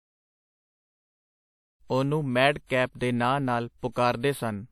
ਇਪਟਾ ਦੇ ਸਾਥੀ ਉਹਨੂੰ ਮੈਡ-ਕੈਪ ਦੇ ਨਾਂ ਨਾਲ ਪੁਕਾਰਦੇ ਸਨ.